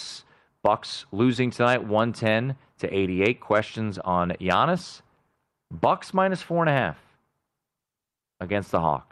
Bucks losing tonight, 110 to 88. Questions on Giannis. Bucks minus four and a half against the Hawks.